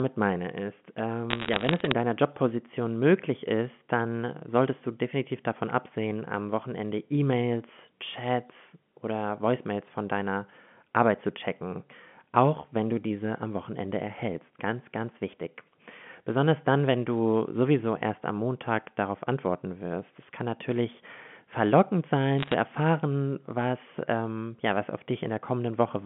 damit meine ist, ähm, ja, wenn es in deiner Jobposition möglich ist, dann solltest du definitiv davon absehen, am Wochenende E-Mails, Chats oder Voicemails von deiner Arbeit zu checken. Auch wenn du diese am Wochenende erhältst. Ganz, ganz wichtig. Besonders dann, wenn du sowieso erst am Montag darauf antworten wirst. Es kann natürlich verlockend sein, zu erfahren, was, ähm, ja, was auf dich in der kommenden Woche